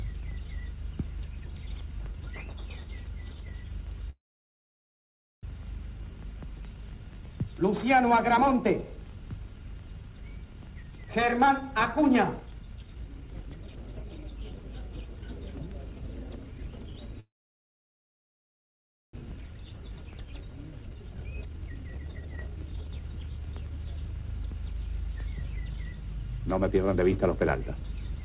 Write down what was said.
Luciano Agramonte, Germán Acuña, No me pierdan de vista los Peralta.